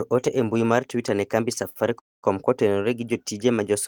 ote e mbui mar twita ne kambi safarikom kotenore gi jotije ma